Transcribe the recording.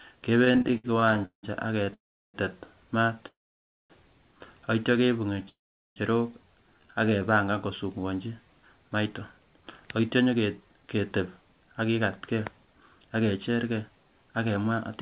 kebendi kiwancha ak ketet maat ak ityo keibu ngecherok ak kebankan kosungukonchi maiton, ak ityo inyo ketep ak kikatge ak kecher gaa ak kemwaa